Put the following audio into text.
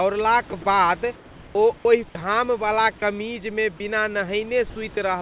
दौड़लाक बाद ओ ओहि घामवला कमीजमे बिना नहयने सूति